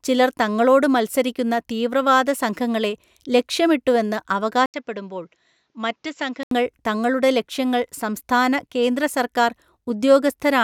ചിലര്‍ തങ്ങളോട് മത്സരിക്കുന്ന തീവ്രവാദസംഘങ്ങളെ ലക്ഷ്യമിട്ടുവെന്ന് അവകാശപ്പെടുമ്പോള്‍ മറ്റ് സംഘങ്ങള്‍ തങ്ങളുടെ ലക്ഷ്യങ്ങൾ സംസ്ഥാന, കേന്ദ്ര സർക്കാർ ഉദ്യോഗസ്ഥരാണെന്ന്